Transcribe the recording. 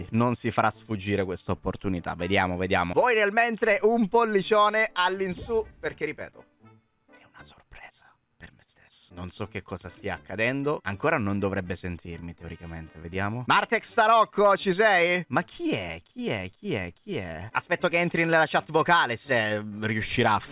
Non si farà sfuggire questa opportunità. Vediamo, vediamo. Voi nel mentre un pollicione all'insù, perché ripeto, non so che cosa stia accadendo. Ancora non dovrebbe sentirmi, teoricamente. Vediamo. Martex Starocco, ci sei? Ma chi è? Chi è? Chi è? Chi è? Aspetto che entri nella chat vocale se riuscirà a